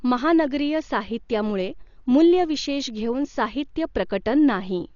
महानगरीय साहित्यामुळे मूल्यविशेष घेऊन साहित्य प्रकटन नाही.